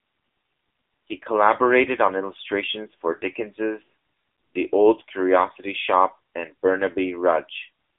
He collaborated on illustrations for Dickens's "The Old Curiosity Shop" and "Barnaby Rudge".